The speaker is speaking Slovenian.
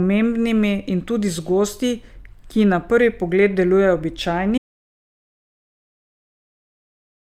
pomembnimi in tudi z gosti, ki na prvi pogled delujejo običajni,